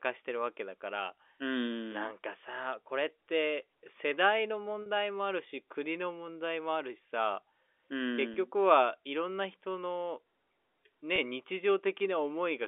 かしてるわけだから、うん、なんかさこれって世代の問題もあるし国の問題もあるしさ、うん、結局はいろんな人の、ね、日常的な思いが